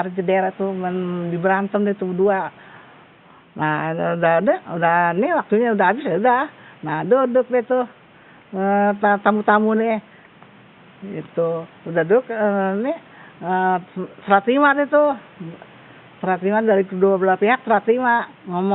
jadar itu. maen die berantem tu, berdua. Nah, udah, udah. Ini waktunya udah habis, udah. Nah, duduk deh tuh. Tamu-tamu nih gitu. Udah duduk. Ini. Serah terima itu. Serah terima dari kedua belah pihak serah terima. Ngomong